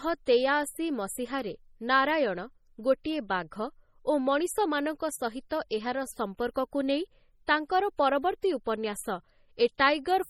ତେୟାଅଶୀ ମସିହାରେ ନାରାୟଣ, ଗୋଟିଏ ବାଘ ଓ ମଣିଷମାନଙ୍କ ସହିତ ଏହାର ସମ୍ପର୍କକୁ ନେଇ, ତାଙ୍କର ପରବର୍ତ୍ତୀ ଉପନ୍ୟାସ 'ଏ ଟାଇଗର୍‌